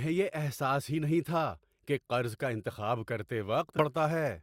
یہ احساس ہی نہیں تھا کہ قرض کا انتخاب کرتے وقت پڑتا ہے!